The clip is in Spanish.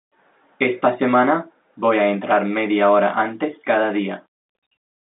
Esta semana voy a entrar media hora antes cada día.